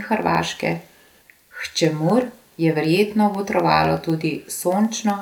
Hrvaške, k čemur je verjetno botrovalo tudi sončno